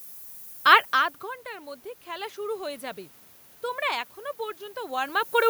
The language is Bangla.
আর আধ ঘণ্টার মধ্যে খেলা শুরু হয়ে যাবে। তোমরা এখনও পর্যন্ত ওয়ার্ম আপ করে